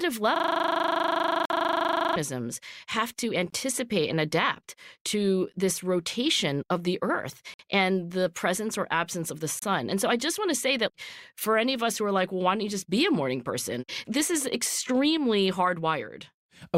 level, organisms have to anticipate and adapt to this rotation of the earth and the presence or absence of the sun. And so I just want to say that for any of us who are like, well, why don't you just be a morning person? This is extremely hardwired.